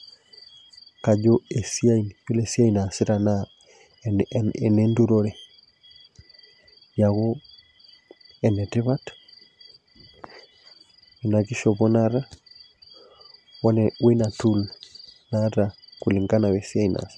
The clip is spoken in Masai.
kajo esiai yiolo esiai naasita naa ene enenturore niaku enetipat ena kishopo naata one weina tool naata kulingana wesiai naa.